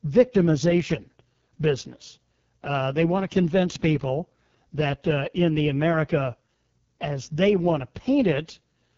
victimization business. Uh, they want to convince people that uh, in the America as they want to paint it,